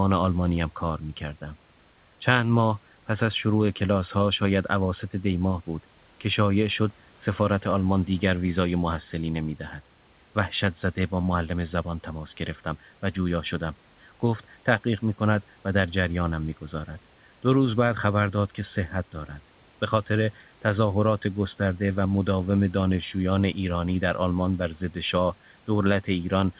آلمانیم کار می کردم. چند ماه پس از شروع کلاس ها شاید عواست دیماه بود که شایع شد سفارت آلمان دیگر ویزای محصلی نمی دهد. وحشت زده با معلم زبان تماس گرفتم و جویا شدم گفت تحقیق می کند و در جریانم می گذارد. دو روز بعد خبر داد که صحت دارد. به خاطر تظاهرات گسترده و مداوم دانشجویان ایرانی در آلمان بر ضد شاه دولت ایران